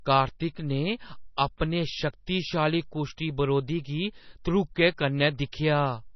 कार्तिक ने अपने शक्तिशाली कुश्ती बरोधी गी धड़ूके कन्नै दिक्खेआ।